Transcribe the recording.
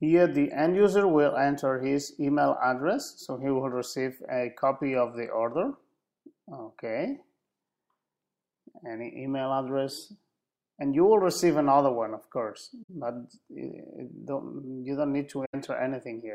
Here the end user will enter his email address, so he will receive a copy of the order. Okay, any email address, and you will receive another one, of course, but don't, you don't need to enter anything here,